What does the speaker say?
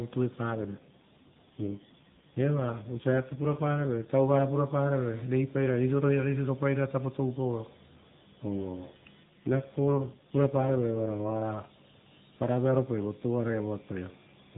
Iu vosia tauvara puraparevere reipairana tapo toupaoro oo eake kovoro pura pa revere oana voi atoia.